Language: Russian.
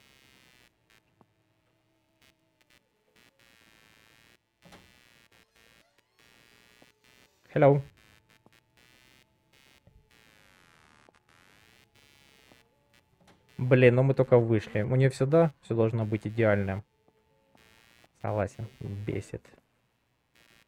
Hello. Блин, ну мы только вышли. У нее всегда все должно быть идеальным. Согласен, бесит.